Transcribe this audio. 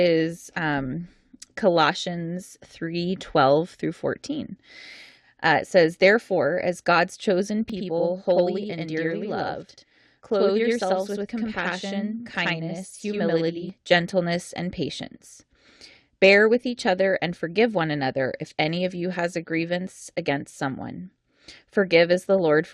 is um, Colossians 3 12 through 14. Uh, it says, Therefore, as God's chosen people, holy and dearly loved, clothe yourselves with compassion, kindness, humility, gentleness, and patience. Bear with each other and forgive one another if any of you has a grievance against someone. Forgive as the Lord